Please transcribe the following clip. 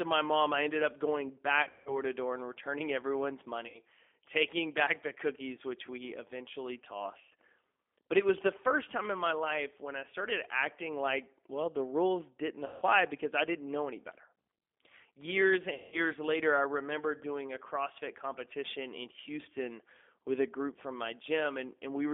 my mom, I ended up going back door to door and returning everyone's money, taking back the cookies, which we eventually tossed. But it was the first time in my life when I started acting like, well, the rules didn't apply because I didn't know any better. Years and years later, I remember doing a CrossFit competition in Houston with a group from my gym, and, and we were